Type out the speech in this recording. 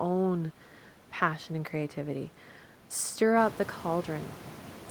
own passion and creativity. Stir up the cauldron,